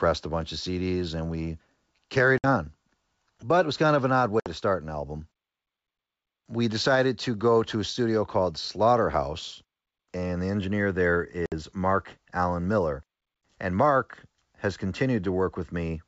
pressed a bunch of CDs and we carried on. But it was kind of an odd way to start an album. We decided to go to a studio called Slaughterhouse and the engineer there is Mark Allen Miller. And Mark has continued to work with me